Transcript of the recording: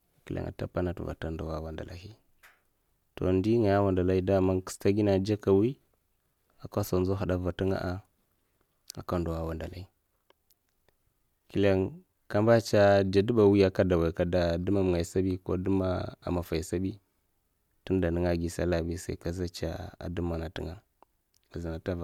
kileng anta npwonat nva anta ndowa a wandalahi, to an ndiyi ngaya a wandalahi man ka stad ginè djeka nwi akasa nzuw nhad nva ntenga a aka ndowa nwandalahi kileng amba ncha'a aka dow deba nwi kada dumngaya sabi ko duhm maffai sabi, tunda nenga agiu salah bi sa sai kaza nchew a dhum mana ntenga azunna nta nvak